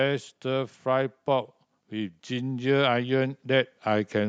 Stir Fry pork with ginger onion that I can